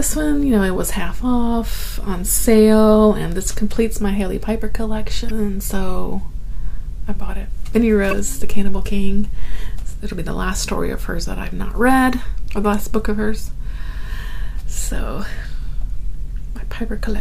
this one, you know, it was half off on sale, and this completes my Hailey Piper collection, so I bought it. Benny Rose, The Cannibal King. It'll be the last story of hers that I've not read, or the last book of hers. So my Piper collection's